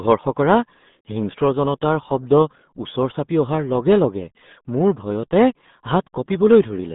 সংঘৰ্ষ কৰা হিংস্ৰ জনতাৰ শব্দ ওচৰ চাপি অহাৰ লগে লগে মোৰ ভয়তে হাত কঁপিবলৈ ধৰিলে।